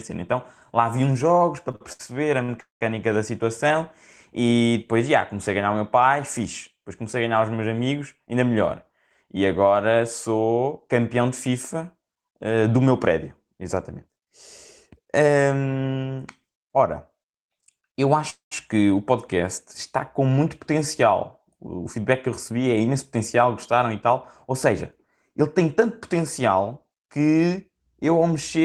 cena. Então lá vi uns jogos para perceber a mecânica da situação e depois, já, comecei a ganhar o meu pai, fixe. Depois comecei a ganhar os meus amigos, ainda melhor. E agora sou campeão de FIFA uh, do meu prédio, exatamente. Um, ora, eu acho que o podcast está com muito potencial. O feedback que eu recebi é imenso potencial, gostaram e tal. Ou seja, ele tem tanto potencial que eu ao mexer